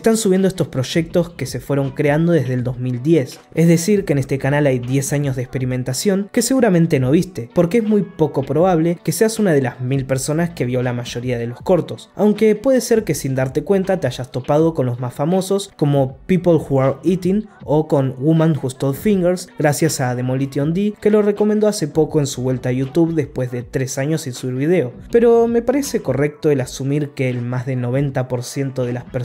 están subiendo estos proyectos que se fueron creando desde el 2010. Es decir, que en este canal hay 10 años de experimentación que seguramente no viste, porque es muy poco probable que seas una de las mil personas que vio la mayoría de los cortos, aunque puede ser que sin darte cuenta te hayas topado con los más famosos como People Who Are Eating o con Woman Who Stole Fingers, gracias a de Demolition D, que lo recomendó hace poco en su vuelta a YouTube después de 3 años sin subir video. Pero me parece correcto el asumir que el más del 90% de las